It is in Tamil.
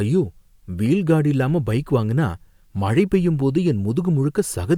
ஐயோ! வீல் கார்டு இல்லாம பைக் வாங்குனா மழை பெய்யும்போது என் முதுகு முழுக்க